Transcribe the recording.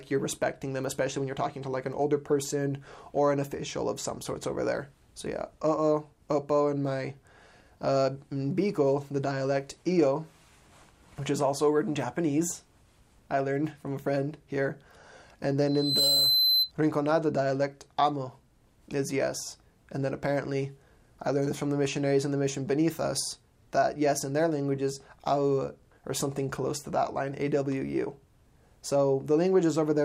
you're respecting them, especially when you're talking to like an older person or an official of some sorts over there. So yeah, uh-oh, opo in my uh, the dialect io, which is also a word in Japanese. I learned from a friend here. And then in the Rinconada dialect, Amo is yes. And then apparently, I learned this from the missionaries in the mission beneath us, that, yes, in their languages, au or something close to that line, awu. So the languages over there